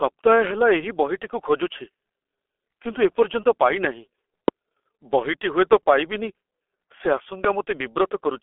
ସପ୍ତାହେ ହେଲା ଏହି ବହିଟିକୁ ଖୋଜୁଛି, କିନ୍ତୁ ଏ ପର୍ଯ୍ୟନ୍ତ ପାଇନାହିଁ। ବହିଟି ହୁଏତ ପାଇବିନି, ସେ ଆଶଙ୍କା ମୋତେ ବିବ୍ରତ କରୁଛି।